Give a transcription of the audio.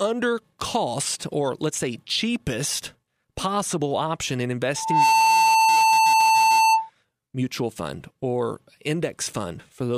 under cost, or let's say cheapest, possible option in investing your money, and that's the S&P 500 mutual fund or index fund. For those